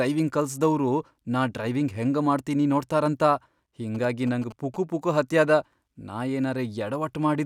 Driving ಕಲಸ್ದವ್ರು ನಾ driving ಹೆಂಗ ಮಾಡ್ತೀನಿ ನೋಡ್ತಾರಂತ ಹಿಂಗಾಗಿ ನಂಗ್ ಪುಕುಪುಕು ಹತ್ಯಾದ. ನಾ ಏನರೇ ಯಡವಟ್ ಮಾಡಿದ್ರ